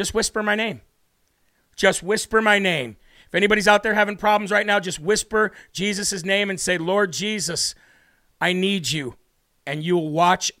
Just whisper my name. Just whisper my name. If anybody's out there having problems right now, just whisper Jesus' name and say, Lord Jesus, I need you. And you will watch